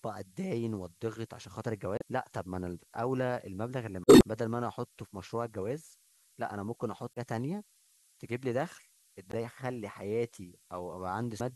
بقى اتداين واتضغط عشان خاطر الجواز لا طب ما انا الاولى المبلغ اللي بدل ما انا احطه في مشروع الجواز لا انا ممكن احطه تانية تجيب لي دخل الدخل ده يخلي حياتي او أبقى عندي مادي